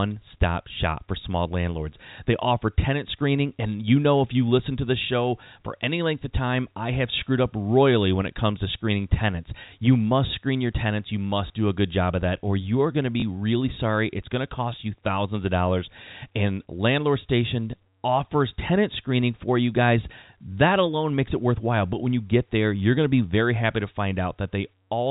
stop shop for small landlords. They offer tenant screening, and you know, if you listen to the show for any length of time, I have screwed up royally when it comes to screening tenants. You must screen your tenants, you must do a good job of that, or you're going to be really sorry. It's going to cost you thousands of dollars. And LandlordStation.com offers tenant screening for you guys. That alone makes it worthwhile. But when you get there, you're going to be very happy to find out that they